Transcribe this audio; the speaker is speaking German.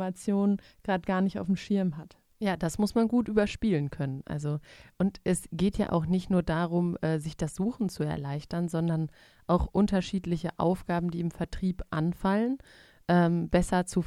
Informationen gerade gar nicht auf dem Schirm hat. Ja, das muss man gut überspielen können. Also, und es geht ja auch nicht nur darum, äh, sich das Suchen zu erleichtern, sondern auch unterschiedliche Aufgaben, die im Vertrieb anfallen, ähm, besser zu